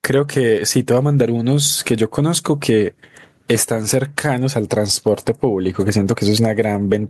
creo que sí, te voy a mandar unos que yo conozco que están cercanos al transporte público, que siento que eso es una gran